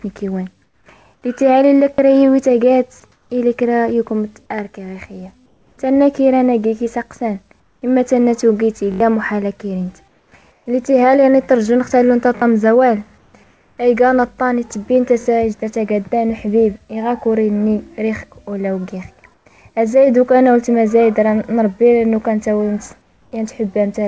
كيوان اللي تيهال إلا كرايوي تاقات إلا كرايوكم تأركي غيخيه تنا كيرانا جيكي سقسان إما تنا توقيتي كاع محالة كيرينت اللي تيها لأني يعني ترجون اختالون تطم زوال أي كان الطاني تبين تساج تتقدان حبيب إغا كوريني ريخك ولا وقيخك الزايد وكان قلت ما زايد راه نربي لأنو كان تاويمت يعني تحبها متعرف